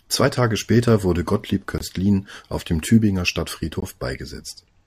Zwei Tage später wurde Gottlieb Köstlin auf dem Tübinger Stadtfriedhof beigesetzt.